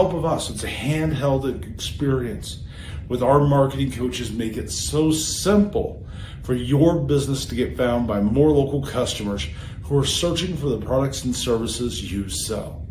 help of us, it's a handheld experience with our marketing coaches make it so simple for your business to get found by more local customers who are searching for the products and services you sell.